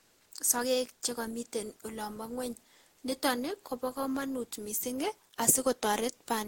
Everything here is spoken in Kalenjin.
sokek chekomiten olombo ng'weny. Niton ni kobo komonut missing' ii asikotoret